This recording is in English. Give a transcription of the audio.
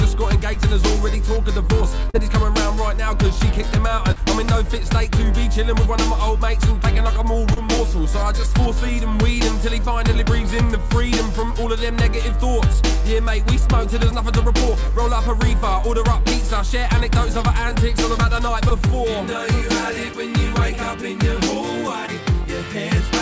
just got engaged and there's already talk of divorce. Said he's coming round right now, cause she kicked him out, and I'm in no fit state to be chilling with one of my old mates and taking fool, so I just force feed him, weed him till he finally breathes in the freedom from all of them negative thoughts. Yeah, mate, we smoke till there's nothing to report. Roll up a reefer, order up pizza, share anecdotes of our antics all about the night before. You know you had it when you wake up in your hallway, your head's